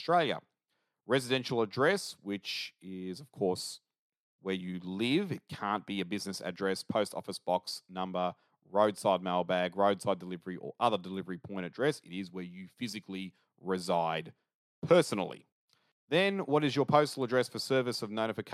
Australia. Residential address, which is, of course, where you live. It can't be a business address, post office box number, roadside mailbag, roadside delivery, or other delivery point address. It is where you physically reside personally. Then, what is your postal address for service of